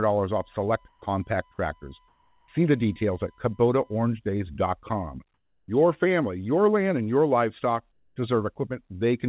off select compact tractors. See the details at KubotaOrangeDays.com. Your family, your land, and your livestock deserve equipment they can